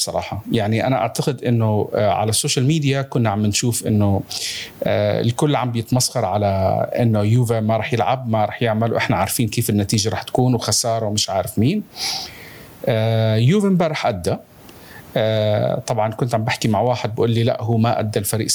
بصراحه يعني انا اعتقد انه آه، على السوشيال ميديا كنا عم نشوف انه الكل عم بيتمسخر على انه يوفا ما راح يلعب ما راح يعمل واحنا عارفين كيف النتيجه راح تكون وخساره ومش عارف مين يوفا امبارح ادى آه، طبعا كنت عم بحكي مع واحد بقول لي لا هو ما ادى الفريق